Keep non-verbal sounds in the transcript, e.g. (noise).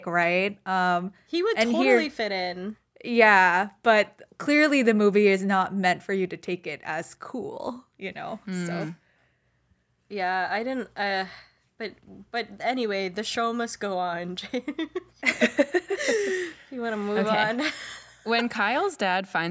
right? Um, he would totally here, fit in. Yeah, but clearly the movie is not meant for you to take it as cool, you know. Mm. So hmm. yeah, I didn't. Uh, but but anyway, the show must go on. (laughs) (laughs) you want to move okay. on? when Kyle's dad finds